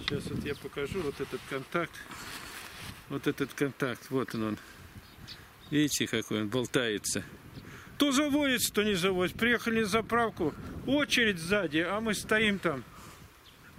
Сейчас вот я покажу вот этот контакт. Вот этот контакт, вот он он. Видите, какой он болтается. То заводится, то не заводится. Приехали на заправку, очередь сзади, а мы стоим там